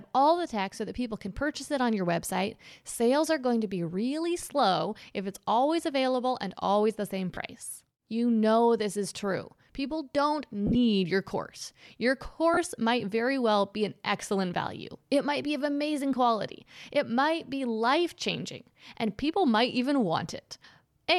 up all the tech so that people can purchase it on your website, sales are going to be really slow if it's always available and always the same price. You know this is true. People don't need your course. Your course might very well be an excellent value. It might be of amazing quality. It might be life changing, and people might even want it.